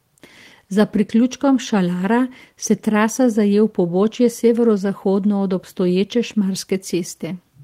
Za priključkom Šalara se trasa zaje v pobočje severozahodno od obstoječe Šmarske ceste.